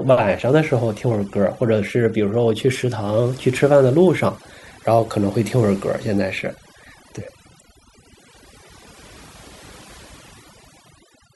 晚上的时候听会儿歌儿或者是比如说我去食堂去吃饭的路上，然后可能会听会儿歌儿现在是对